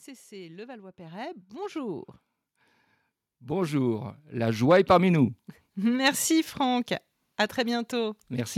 EMCC Levallois-Perret, bonjour. Bonjour, la joie est parmi nous. Merci Franck, à très bientôt. Merci.